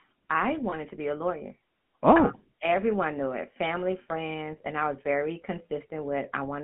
i wanted to be a lawyer oh everyone knew it family friends and i was very consistent with i want